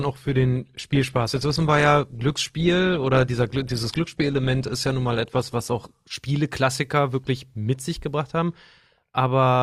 auch für den Spielspaß? Jetzt wissen wir ja, Glücksspiel oder dieser, dieses Glücksspielelement ist ja nun mal etwas, was auch Spieleklassiker wirklich mit sich gebracht haben. Aber